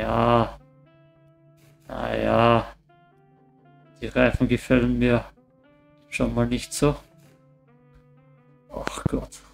Die Reifen gefallen mir schon mal nicht so. Ach Gott.